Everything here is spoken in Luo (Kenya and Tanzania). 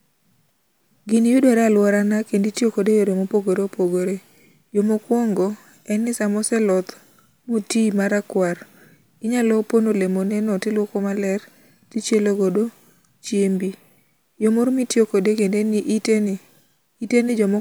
Gini yudore e aluorana kendo itiyo kode eyore mopogore opogore. Yo mokuongo, en ni sama oseloth, moti marakwar, inyalo pono oemone no, to iluoko maler to ichielo godo chiembi. Yo moro mitiyo godo en ni iteni iteni jomoko